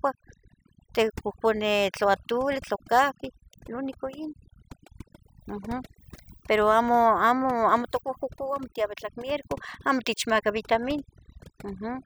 de los mexicas otechcabilihqueh y tlamachtu, tlamachtili de yehua, entonces tehua tictzicohqueh outz miac cosi, miac tli yehua quehcotihqueh tehua tictzicohqueh, ua tehua itbicatzqueh horita, bueno tic aveces quemeh tehua ti, tichiuah noihqui quemeh yehua quichiuah, la mejor acmo lo mi, acmo yegual pero, ticchiulea tehua lo me tle cachi to, tipopodidebeh, pero tehua itnequih amo mapoolibeh ino, ino tlamachtili, tli techcabihtehqueh nochi to, to, togiente tli